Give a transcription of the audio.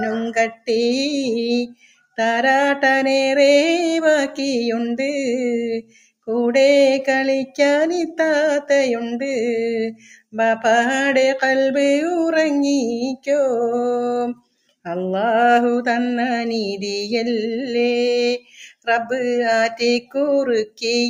കട്ടി താരാട്ടനേറെ ബാക്കിയുണ്ട് കൂടെ കളിക്കാൻ ഇത്താത്തയുണ്ട് ബാപ്പാടെ കൽബ് ഉറങ്ങിക്കോ അള്ളാഹു തന്ന നീതിയല്ലേ റബ്ബ് കുറുക്കിയ